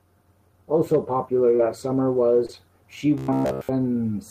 Also popular that summer was "She Want a Phensic".